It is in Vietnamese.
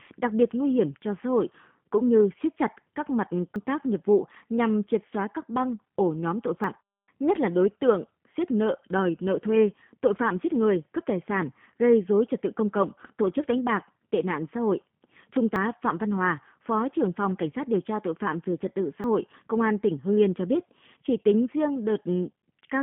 đặc biệt nguy hiểm cho xã hội, cũng như siết chặt các mặt công tác nghiệp vụ nhằm triệt xóa các băng, ổ nhóm tội phạm, nhất là đối tượng giết nợ, đòi nợ thuê, tội phạm giết người, cướp tài sản, gây dối trật tự công cộng, tổ chức đánh bạc, tệ nạn xã hội. Trung tá Phạm Văn Hòa, Phó trưởng phòng Cảnh sát điều tra tội phạm về trật tự xã hội, Công an tỉnh Hưng Yên cho biết, chỉ tính riêng đợt cao